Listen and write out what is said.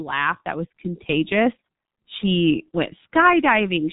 laugh that was contagious. She went skydiving. She